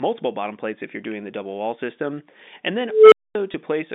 multiple bottom plates if you're doing the double wall system, and then to place